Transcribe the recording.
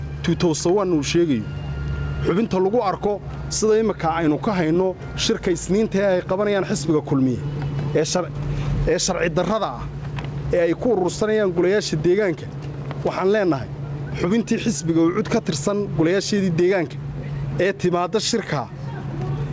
tuutowsawan uu sheegayo xubinta lagu arko sida imminka aynu ka hayno shirka isniinta ee ay qabanayaan xisbiga kulmiye ee sharci darrada ah ee ay ku urursanayaan golayaasha deegaanka waxaan leennahay xubintii xisbiga uu cud ka tirsan golayaasheedii deegaanka ee timaadda shirka